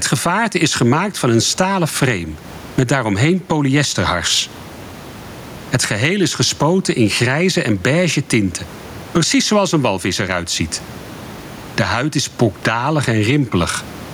gevaarte is gemaakt van een stalen frame met daaromheen polyesterhars. Het geheel is gespoten in grijze en beige tinten, precies zoals een walvis eruit ziet. De huid is pokdalig en rimpelig,